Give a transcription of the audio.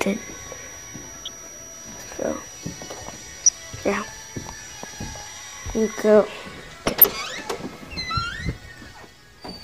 So, yeah. you go.